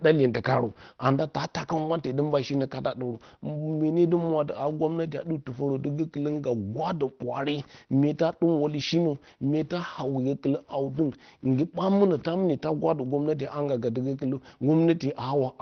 ɗa iyentaurn karaturun anda da taakowa gban tedɨ mba shinə kat a ɗoro mye ne dɨ mwi adɨ a gomnati duk tudorə də gokɨlə nga gwadə ɓwaare myeta dɨm mbali shinə myeta hawi yo kɨlo hawtingn ngɨba muna ta mɨni ta gwadə gomnati a ha nga gədə gokulə mye gomnati